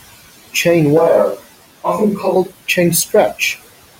Chain wear, often called "chain stretch",